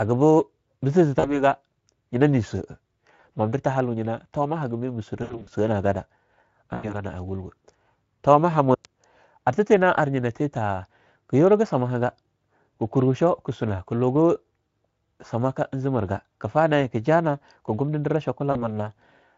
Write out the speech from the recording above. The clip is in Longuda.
haga bu zee tethamyegah nyinah nee swa'ah, mwamdirtha halu nyinah thomah haga me ma surahrah ma swah na gadah na'a wulwah thomah... Ar tha tee na ar nyinah teta ke yuragah samahaga keh kurwa shoo kesuna ke lugah samahaka eing zee mirga ke fah na eing kah jana ka gumdidira shokula mirna